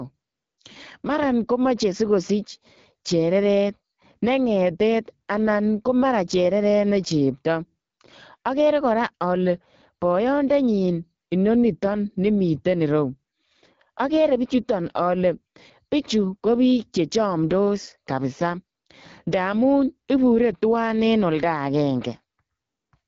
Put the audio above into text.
mara komachei sikosiich chereret ne ngetet anan ko mara ko chereret ne cheptaa agere kora ale boyoondenyiin inonitoon nemiten ireyuu agere bichutoon ale bichuu ko biik che chamdos kabisa ndamuun ibure tuan en oldagengei.